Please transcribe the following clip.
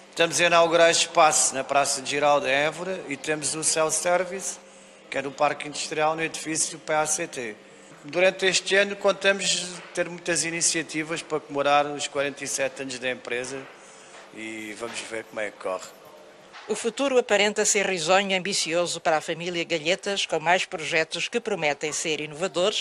Estamos a inaugurar espaço na Praça de Giralda Évora e temos o Cell Service, que é no Parque Industrial, no edifício PACT. Durante este ano contamos ter muitas iniciativas para comemorar os 47 anos da empresa e vamos ver como é que corre. O futuro aparenta ser risonho e ambicioso para a família Galhetas, com mais projetos que prometem ser inovadores,